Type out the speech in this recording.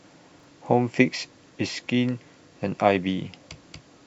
Home Fix It's Skin and AIBI